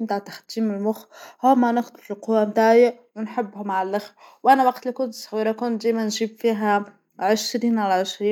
بتاعت تختيم المخ هما نقطة القوة بتاعى نحبهم عالآخر، وأنا وقت اللى كنت صغيرة كنت دايما نجيب فيها عشرين على عشرين